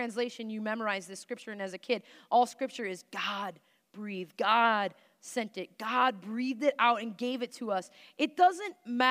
translation you memorized this scripture and as a kid. All scripture is God breathed. God sent it. God breathed it out and gave it to us. It doesn't matter,